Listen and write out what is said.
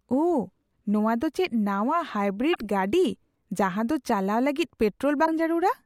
ᱳᱦ! ᱱᱚᱶᱟ ᱫᱚ ᱪᱮᱫ ᱱᱟᱶᱟ ᱦᱟᱭᱵᱨᱤᱰ ᱜᱟᱹᱰᱤ ᱡᱟᱦᱟᱸ ᱫᱚ ᱪᱟᱞᱟᱣ ᱞᱟᱹᱜᱤᱫ ᱯᱮᱴᱨᱳᱞ ᱵᱟᱝ ᱡᱟᱹᱨᱩᱲᱟ ?